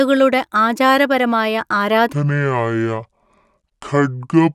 വാളുകളുടെ ആചാരപരമായ ആരാധനയായ ഖഡ്ഗ